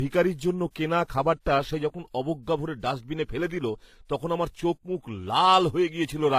ভিখারীর জন্য কেনা খাবারটা সে যখন অবজ্ঞাভরে ডাস্টবিনে ফেলে দিল, তখন আমার চোখমুখ লাল গিয়েছিল